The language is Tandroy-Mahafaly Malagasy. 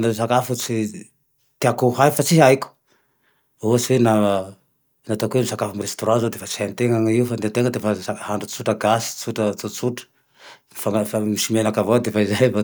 sakafo fa tsy- tiako ho hay fa tsy haiko. Ohatsy hoe na ataoko ho misakafo amin'ny restaurant zao dia efa tsy hain-tegna anie io fa ny antegna dia efa nahandro tsotra gasy, tsotra tsotsotra. Fa lafa misy menaka avao dia efa zay,